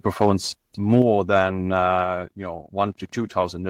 performance more than, uh, you know, one to 2,000